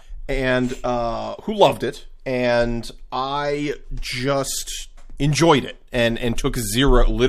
and uh, who loved it and I just enjoyed it and and took zero,